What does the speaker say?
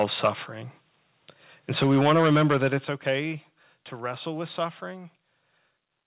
suffering. And so we want to remember that it's okay to wrestle with suffering.